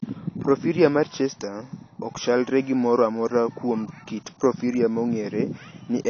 Porfiria mar Chester ok chalre gi moro amora kuom kit porfiria ma ong’ere ni